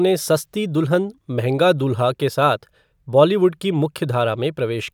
सस्ती दुल्हन महँगा दुल्हा के साथ बॉलीवुड की मुख्यधारा में प्रवेश